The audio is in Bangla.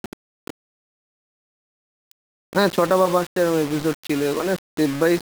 হ্যাঁ ছটা বা পাঁচটা এরকম এপিসোড ছিল ওখানে স্টেপ বাই